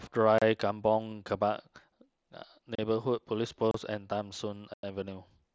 Drive Kampong Kembangan Neighbourhood Police Post and Tham Soong Avenue